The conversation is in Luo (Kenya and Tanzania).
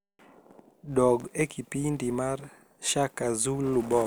dog e kipindi mar shaka zulu bob